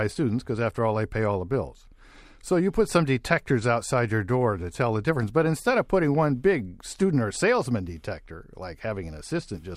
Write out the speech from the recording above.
students because, after all, they pay all the bills. So you put some detectors outside your door to tell the difference. But instead of putting one big student or salesman detector, like having an assistant just